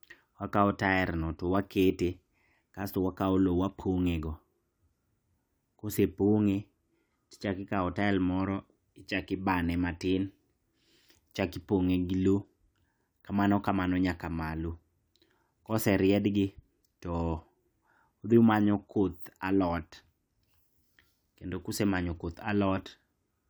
wakao taerno to wakete, kasto wakao lo wapong'e go, kosepong'e tichako ikao tael moro, ichak ibane matin, ichak ipong'e gi lo, kamano kamano nyaka malo. Koseriedgi to udhi umanyo koth alot, kendo kusemanyo koth alot